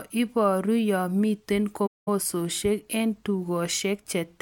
koparu nyamiten komososiek eng tukosiek che